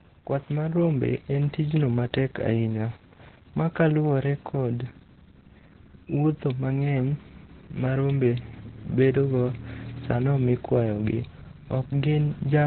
Kwath mar rombe en tijno matek ahinya ma kaluwore kod wotho mang'eny ma rombe bedogo sano mikwayogi. Ok gin